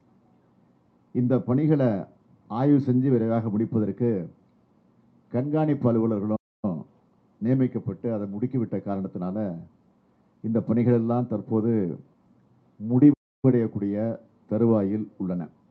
இந்த பணிகளை ஆய்வு செஞ்சு விரைவாக முடிப்பதற்கு கண்காணிப்பு அலுவலர்களும் நியமிக்கப்பட்டு அதை முடுக்கிவிட்ட காரணத்தினால இந்த பணிகளெல்லாம் தற்போது முடிவடையக்கூடிய தருவாயில் உள்ளன